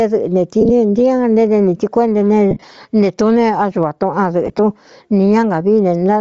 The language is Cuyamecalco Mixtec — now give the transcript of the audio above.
dɨꞌɨ neti ne nté ñáa ntéé nté neti kuénte ne netuu nēé á ñuvā tún á dɨ̄ꞌɨ̄tún nī ñá ngavii